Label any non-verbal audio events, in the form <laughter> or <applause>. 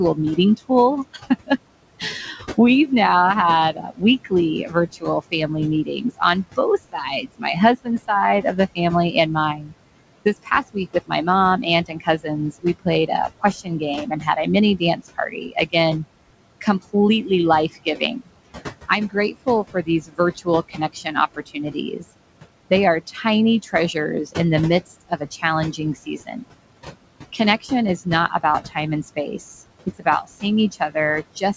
meeting tool. <laughs> We've now had uh, weekly virtual family meetings on both sides, my husband's side of the family and mine. This past week with my mom, aunt, and cousins, we played a question game and had a mini dance party. Again, completely life giving. I'm grateful for these virtual connection opportunities. They are tiny treasures in the midst of a challenging season. Connection is not about time and space. It's about seeing each other just as